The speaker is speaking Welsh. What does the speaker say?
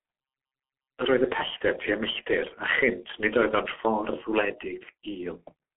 Yr oedd y pellter tua milltir, a chynt nid oedd ond ffordd wledig, gul.